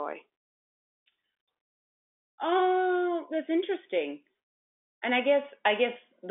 Oh, that's interesting. And I guess I guess the